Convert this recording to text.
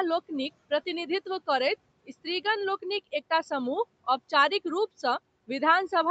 महिलालोकनिक प्रतिनिधित्व करैत, स्त्रीगणलोकनिक एकटा समूह, औपचारिक रूपसँ, विधानसभामे